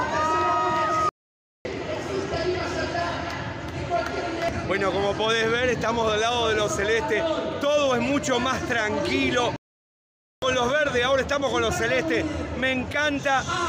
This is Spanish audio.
Bueno, como podés ver, estamos del lado de los celestes es mucho más tranquilo. con los verdes, ahora estamos con los celestes. Me encanta